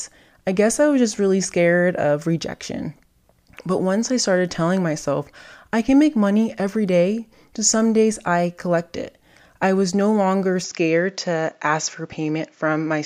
I guess I was just really scared of rejection. But once I started telling myself, I can make money every day, to some days I collect it. I was no longer scared to ask for payment from my